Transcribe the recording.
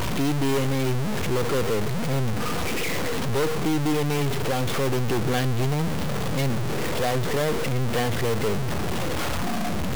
tDNA is located and that tDNA is transferred into plant genome and transcribed and translated.